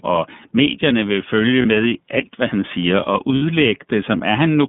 og medierne vil følge med i alt, hvad han siger, og udlægge det som, er han nu